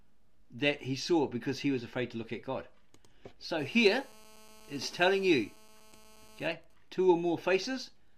That he saw because he was afraid to look at God. So here, it's telling you, okay, two or more faces,